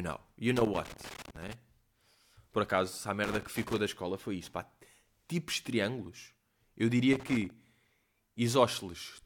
know, you know what, né? Por acaso, a merda que ficou da escola foi isso, pá, tipos de triângulos. Eu diria que isósceles,